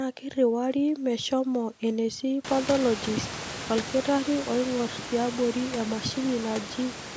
kiriwari meshomo enetii pathologist olkitari oingor tiabori emashini naaji